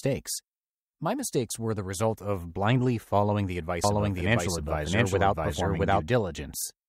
mistakes. My mistakes were the result of blindly following the advice of a financial advisor without performing due diligence.